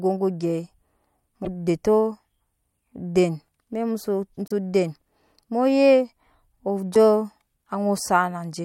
ngogo gye mu de tɔ mu den amɛk muso muse den muye fuji anaa osak na je